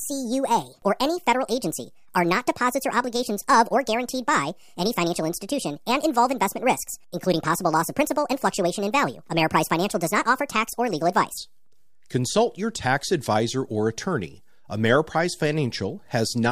NCUA, or any federal agency, are not deposits or obligations of or guaranteed by any financial institution, and involve investment risks, including possible loss of principal and fluctuation in value. Ameriprise Financial does not offer tax or legal advice. Consult your tax advisor or attorney Ameriprise Financial has not